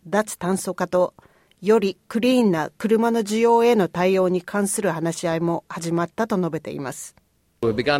脱炭素化とよりクリーンな車の需要への対応に関する話し合いも始まったと述べています We've begun